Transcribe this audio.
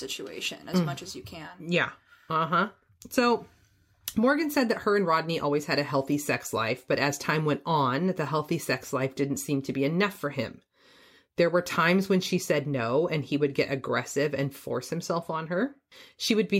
situation as mm. much as you can. Yeah. Uh huh. So Morgan said that her and Rodney always had a healthy sex life, but as time went on, the healthy sex life didn't seem to be enough for him. There were times when she said no and he would get aggressive and force himself on her. She would be